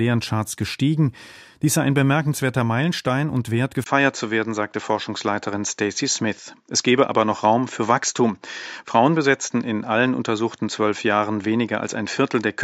Charts gestiegen. Dies sei ein bemerkenswerter Meilenstein und wert, gefeiert zu werden, sagte Forschungsleiterin Stacey Smith. Es gebe aber noch Raum für Wachstum. Frauen besetzten in allen untersuchten zwölf Jahren weniger als ein Viertel der